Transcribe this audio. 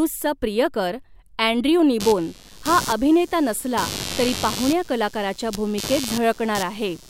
डिक्रूझचा प्रियकर Andrew Kneebone हा अभिनेता नसला तरी पाहुण्या कलाकाराच्या भूमिकेत झळकणार आहे.